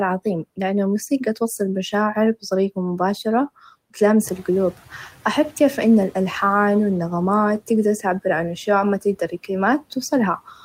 عظيم لأن الموسيقى توصل مشاعر بطريقه مباشره و تلامس القلوب أحب كيف إن الألحان و النغمات تقدر تعبر عن الشعور لاكن تقدر الكلمات توصلها